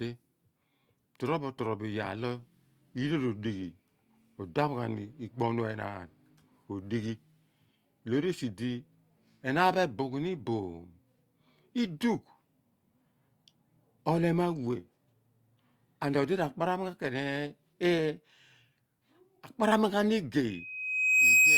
torobo toboro iyaar di yira rodighi mo odaph ghan ikpo ohnu enaan odighi mo odaph ghan ikpo ohnu enaan odighi mo odaph ghan ikpo ohnu enaan odighi loor esi di enaan pho ebughi iboom idugh olem awe and odi rakparam ghan ken rakparam ghan igey ipe